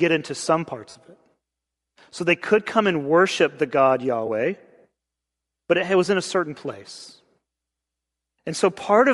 get into some parts of it. So they could come and worship the God Yahweh, but it was in a certain place. And so part